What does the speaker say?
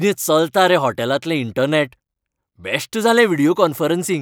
कितें चलता रे हॉटेलांतलें इंटरनॅट. बॅश्ट जालें व्हिडियो कॉन्फरन्सिंग.